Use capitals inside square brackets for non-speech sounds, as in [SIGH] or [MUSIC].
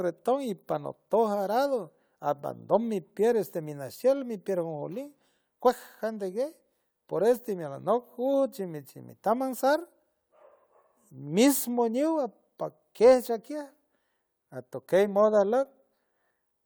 carreton y pajnotow ajarado apandom mi pier este mi nashiel mi pier ajonjolí kuej jan diguiey por es timi alanok uj chimi chimi tá mansar [NOISE] mismo ñiw apakesh akiej atokey modo ajlock